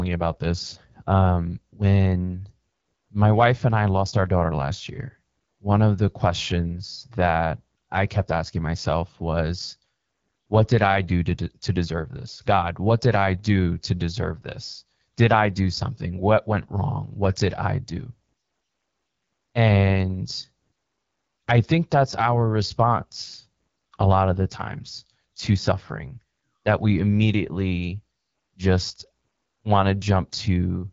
about this. Um, when my wife and I lost our daughter last year, one of the questions that I kept asking myself was, what did I do to, de- to deserve this? God, what did I do to deserve this? Did I do something? What went wrong? What did I do? And I think that's our response a lot of the times to suffering that we immediately just want to jump to